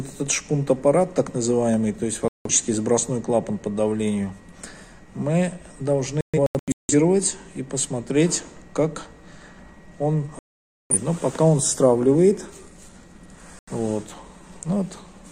вот этот шпунт-аппарат, так называемый, то есть фактически сбросной клапан под давлению, мы должны его отъюстировать и посмотреть, как он Но ну, пока он стравливает, вот, ну, вот